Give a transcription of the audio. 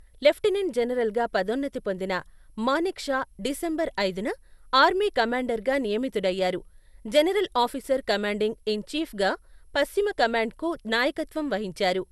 Lieutenant జనరల్గా పదోన్నతి పొందిన మానెక్ షా డిసెంబర్ ఐదున, ఆర్మీ కమాండర్గా నియమితుడయ్యారు, జనరల్ ఆఫీసర్ కమాండింగ్ ఇన్ చీఫ్గా పశ్చిమ కమాండ్కు నాయకత్వం వహించారు.